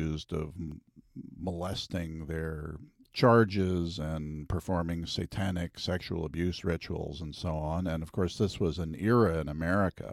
of molesting their charges and performing satanic sexual abuse rituals and so on. And of course, this was an era in America